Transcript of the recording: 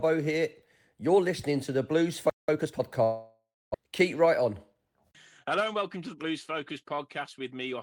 Robbo here. You're listening to the Blues Focus podcast. Keep right on. Hello and welcome to the Blues Focus podcast with me, your